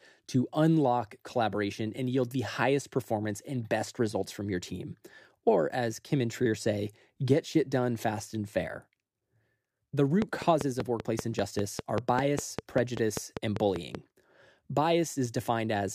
to unlock collaboration and yield the highest performance and best results from your team. Or, as Kim and Trier say, get shit done fast and fair. The root causes of workplace injustice are bias, prejudice, and bullying. Bias is defined as